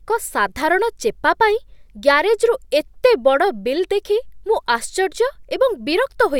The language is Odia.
ଏକ ସାଧାରଣ ଚେପା ପାଇଁ ଗ୍ୟାରେଜ୍‌ରୁ ଏତେ ବଡ଼ ବିଲ୍ ଦେଖି ମୁଁ ଆଶ୍ଚର୍ଯ୍ୟ ଏବଂ ବିରକ୍ତ